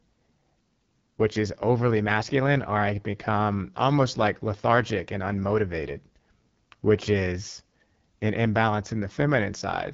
which is overly masculine, or I become almost like lethargic and unmotivated which is an imbalance in the feminine side.